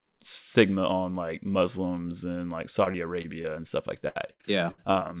stigma on like Muslims and like Saudi Arabia and stuff like that. Yeah. Um,